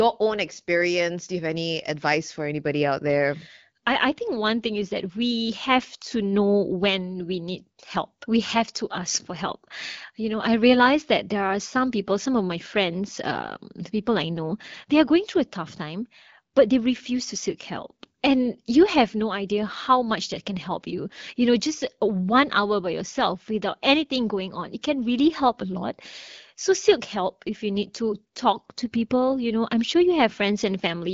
your own experience, do you have any advice for anybody out there? I, I think one thing is that we have to know when we need help. We have to ask for help. You know, I realize that there are some people, some of my friends, um, the people I know, they are going through a tough time, but they refuse to seek help. And you have no idea how much that can help you. You know, just one hour by yourself without anything going on, it can really help a lot. So seek help if you need to talk to people. You know, I'm sure you have friends and family